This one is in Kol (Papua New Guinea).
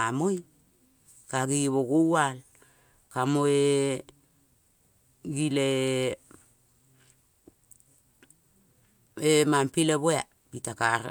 moe, ka nge mo ngual ka mo e gilee mampe le mo ea pita car